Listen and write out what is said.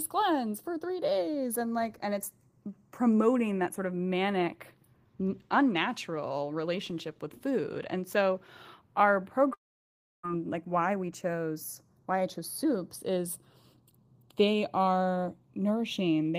cleanse for three days. And like, and it's promoting that sort of manic, unnatural relationship with food. And so our program and like why we chose, why I chose soups is they are nourishing.